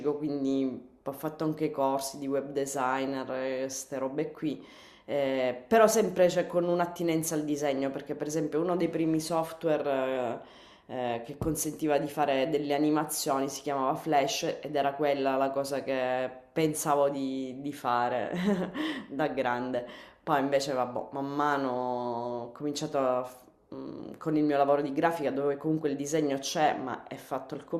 quindi ho fatto anche corsi di web designer e ste robe qui. Eh, però sempre cioè, con un'attinenza al disegno, perché per esempio uno dei primi software eh, eh, che consentiva di fare delle animazioni si chiamava Flash ed era quella la cosa che pensavo di, di fare da grande. Poi invece, vabbè, man mano ho cominciato a mhmm, con il mio lavoro di grafica dove comunque il disegno c'è, ma è fatto al